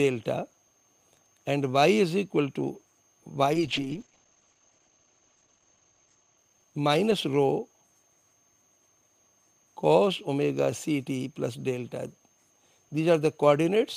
delta and y is equal to yg minus rho cos omega c t plus delta. These are the coordinates